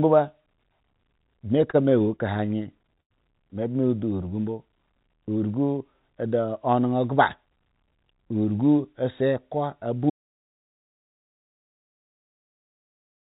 mbo ba mbi kame wo ekahe ayihe me mbi odo uruugu mbo urugu agba onan urugu a se iku a ba